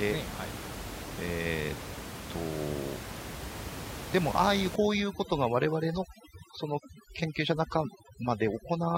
でねはい、えー、っと、でも、ああいう、こういうことが我々の、その研究者中まで行わ